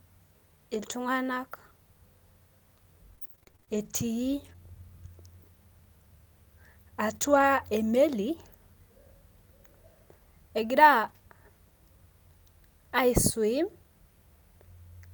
iltung'anak etii atua emeli egira ai swim